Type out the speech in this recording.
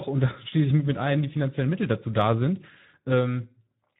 und da schließe ich mit ein, die finanziellen Mittel dazu da sind, ähm,